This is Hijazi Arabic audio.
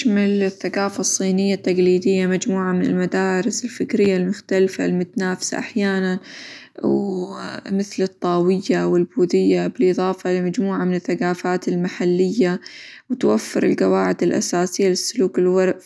وتشمل الثقافة الصينية التقليدية مجموعة من المدارس الفكرية المختلفة المتنافسة أحيانًا مثل:- الطاوية، والبوذية، بالإظافة لمجموعة من الثقافات المحلية، وتوفر القواعد الأساسية للسلوك -ال-